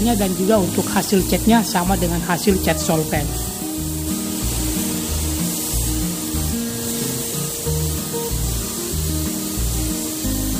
dan juga untuk hasil catnya sama dengan hasil cat solvent.